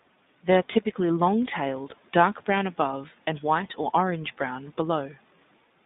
They are typically long-tailed, dark brown above, and white or orange-brown below.